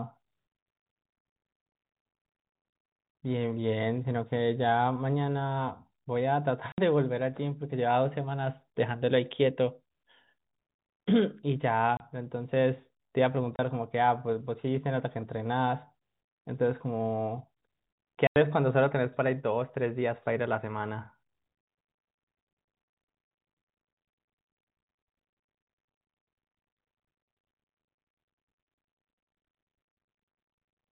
No, bien, bien, sino que ya mañana voy a tratar de volver al gym porque llevaba dos semanas dejándolo ahí quieto y ya, pero entonces te iba a preguntar como que, ah, pues vos sí se nota que entrenás, entonces como, ¿qué haces cuando solo tenés para ir dos, tres días para ir a la semana?